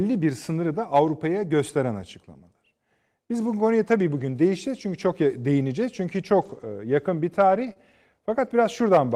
belli bir sınırı da Avrupa'ya gösteren açıklamalar. Biz bu konuya tabii bugün değişeceğiz çünkü çok değineceğiz. Çünkü çok e, yakın bir tarih. Fakat biraz şuradan